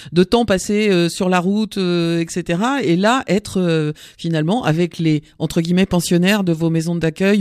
de temps passé euh, sur la route euh, etc. Et là être finalement avec les entre guillemets pensionnaires de vos maisons d'accueil